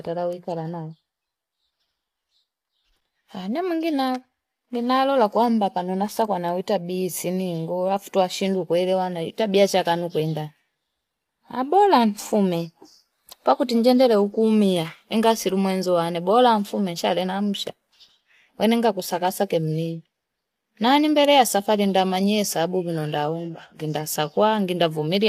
tatala wikaranao. Anema nginalola kwa mbapa. Nunasa kwa nawitabizi ningo. Afutuwa shindu kuwele wana. Itabia chaka nukuenda. Abola nfume. Pakutinjendele ukumia. Nga sirumu enzo wane. Abola nfume chale namsha. Nga kusakasa ke mnini. Na nimelea safari nda manye sabu ndilo ndaunga ngenda sakwaa ngenda vumilia